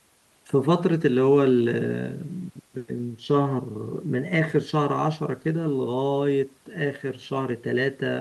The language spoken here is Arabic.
في فترة اللي هو من شهر من آخر شهر عشرة كده لغاية آخر شهر تلاتة